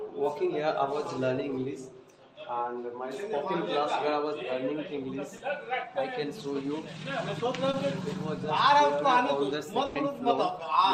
working here, I was learning English and my spoken class where I was learning English, I can show you. It was just on the second floor.